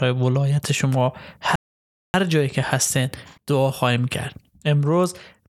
ولایت شما هر جایی که هستین دعا خواهیم کرد امروز